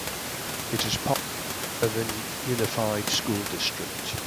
It is part Irvine Unified School District.